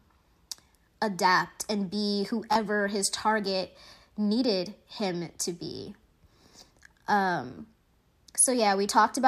adapt and be whoever his target needed him to be. Um, so, yeah, we talked